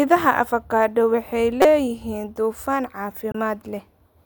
Midhaha avocado waxay leeyihiin dufan caafimaad leh.